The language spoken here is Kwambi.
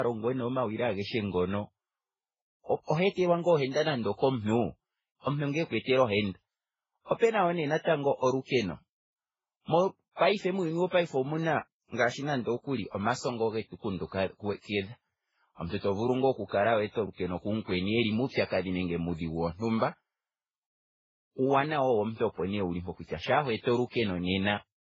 halongo omawili ageshe ngono, oheetelwa ngaa ohenda nande okomuntu, omuntu ngaa ekwee tela ohenda, opena wo natango olukeno, mopa muuyuni wopayife omuna ngaashi nande okuli omaso nga getu kundukidha, omuntu to vulu ngaa oku kala weeta olukeno ku m'kweni eli ngaa mupyaladhi nenge muudhigu wontumba, uuwanawa womuntu opo ne wuli mpo kutya, shaa hweta olukeno nena